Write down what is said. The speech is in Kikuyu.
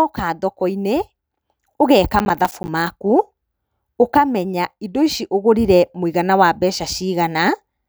woka thoko-inĩ ũgeka mathabu maku ũkamenya indo ici ũgũrire mũigana wa mbeca cigana,